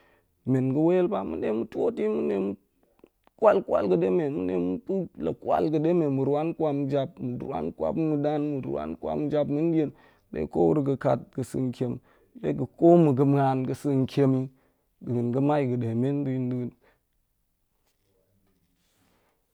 men ga̱ wel ba, ma̱n de ma̱ tuot ta̱ ma̱n ɗe ma̱ kwal kwa ga̱ demen kwal ga̱ demen ma̱ rwan kwam jap, ma̱ rwan kwam ma̱ nan, ma̱ rwan kwam jap ma̱n ɗa̱n, de ko wuro ga̱ kat ga̱ sa̱n tiem, ɗe ga̱ ko ma̱ ga̱ muan ga̱ sa̱ tiem da̱a̱n ga̱ mai ga̱ ɗe men da̱a̱n da̱a̱n